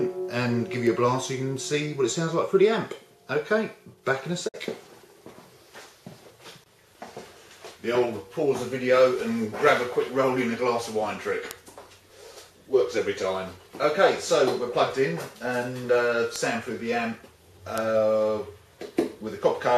and give you a blast so you can see what it sounds like through the amp. Okay, back in a sec the old pause the video and grab a quick roll in a glass of wine trick. Works every time. Okay, so we're plugged in and uh, sound through the amp uh, with a cop